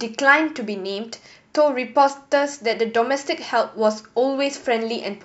declined to be named told reporters that the domestic help was always friendly and